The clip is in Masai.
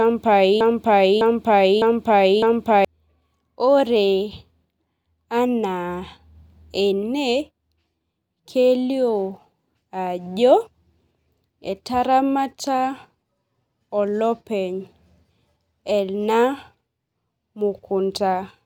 lchambai ore anaa ene kelio ajo etaramata olopeny enamukunda